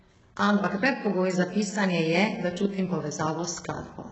Ampak predpogoj za pisanje je, da čutim povezavo s skladbo.